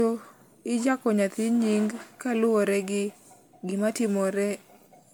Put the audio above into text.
ichako nyathi nying kaluwore gi gma timore